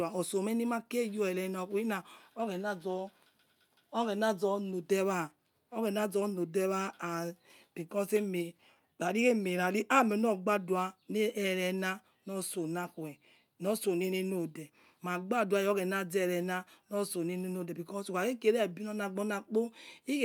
osomie lima kere irena oghena zolo dewa lozo lodewa khai ema ligha bado wa loso la' agbo sola elelo ide loso le lode wa and because emai khai khe me oimio logba do wa lere na lo so lekhue loze re olo so le le ode ma gba dua' a oghena loso lile lo'ode. Ukhare lilo or nagbona kpo